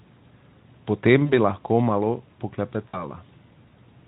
Potem bi lahko malo poklepetala.